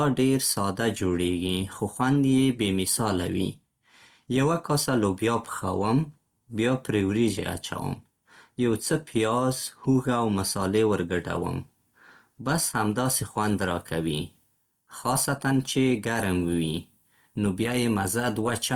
ډېر ساده جوړېږي، خو خوند یې بې‌مثاله وي. یوه کاسه لوبیا پخوم، بیا پرې وریجې اچوم. یو څه پیاز، هوږه او مصالې ورګډوم. بس همدا سې خوند راکوي، خاصتاً چې ګرم وي؛ نو بيا يې مزه دوه